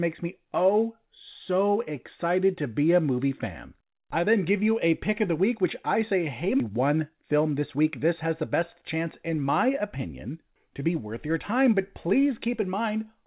makes me oh so excited to be a movie fan. I then give you a pick of the week, which I say, hey, my one film this week, this has the best chance, in my opinion, to be worth your time. But please keep in mind,